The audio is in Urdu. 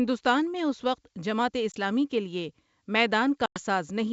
ہندوستان میں اس وقت جماعت اسلامی کے لئے میدان کارساز نہیں